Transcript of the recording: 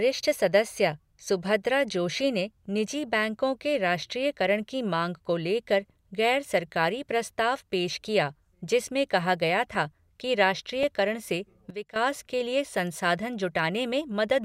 वरिष्ठ सदस्या, सुभद्रा जोशी ने निजी बैंकों के राष्ट्रीयकरण की माँग को लेकर गैर सरकारी प्रस्ताव पेश किया जिसमें कहा गया था कि राष्ट्रीयकरण से विकास के लिए संसाधन जुटाने में मदद